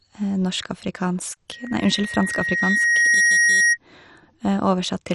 norsk-afrikansk, nei, unnskyld, fransk-afrikansk litteratur oversatt